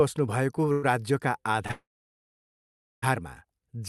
बस्नुभएको राज्यका आधारमा